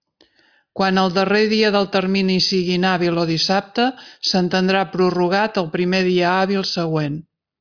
Quan el darrer dia del termini sigui inhàbil o dissabte s'entendrà prorrogat al primer dia hàbil següent.